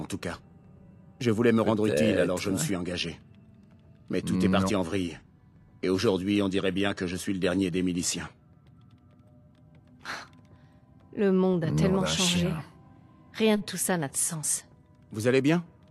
en tout cas. Je voulais me rendre utile, alors je me suis engagé. Mais tout est parti en vrille. Et aujourd'hui, on dirait bien que je suis le dernier des miliciens. Le monde a tellement changé. Rien de tout ça n'a de sens. Vous allez bien